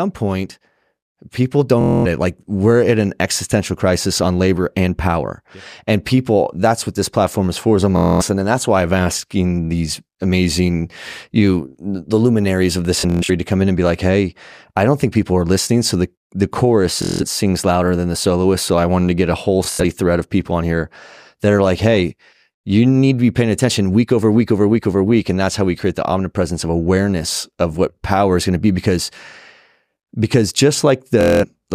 point People don't it. Like we're at an existential crisis on labor and power. Yeah. And people, that's what this platform is for. Is I'm listen, and that's why I'm asking these amazing you the luminaries of this industry to come in and be like, "Hey, I don't think people are listening, so the the chorus what sings louder than the soloist." So I wanted to get a whole steady thread of people on here that are like, "Hey, you need to be paying attention week over week over week over week. And that's how we create the omnipresence of awareness of what power is going to be. Because because just like the